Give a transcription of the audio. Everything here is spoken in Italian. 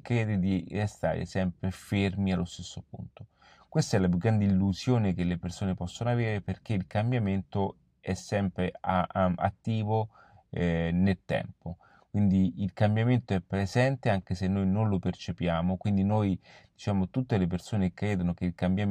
crede di restare sempre fermi allo stesso punto. Questa è la più grande illusione che le persone possono avere perché il cambiamento è sempre a, a, attivo eh, nel tempo. Quindi il cambiamento è presente anche se noi non lo percepiamo, quindi noi diciamo tutte le persone credono che il cambiamento